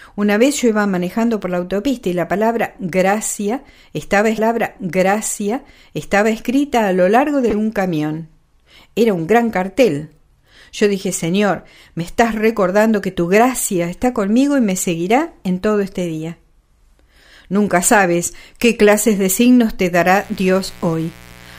Una vez yo iba manejando por la autopista y la palabra gracia estaba escrita a lo largo de un camión. Era un gran cartel. Yo dije, Señor, me estás recordando que tu gracia está conmigo y me seguirá en todo este día. Nunca sabes qué clases de signos te dará Dios hoy.